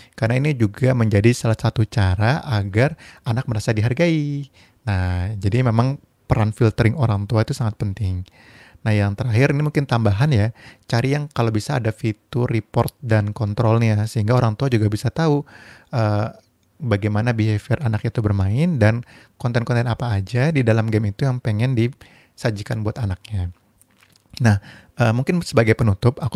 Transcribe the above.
karena ini juga menjadi salah satu cara agar anak merasa dihargai Nah, jadi memang peran filtering orang tua itu sangat penting. Nah, yang terakhir ini mungkin tambahan ya, cari yang kalau bisa ada fitur report dan kontrolnya sehingga orang tua juga bisa tahu uh, bagaimana behavior anak itu bermain dan konten-konten apa aja di dalam game itu yang pengen disajikan buat anaknya. Nah, uh, mungkin sebagai penutup aku